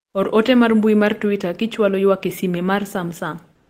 or ote mar mbui mar twita kichwalo ywak e sime mar samsung